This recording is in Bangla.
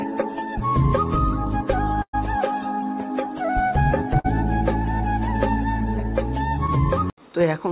এখন